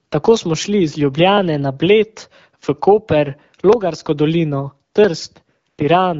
Tako smo šli iz Ljubljane na Bled, v Koper, Logarsko dolino, Trst, Piran